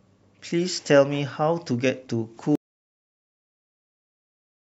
please tell me how to get to Khoo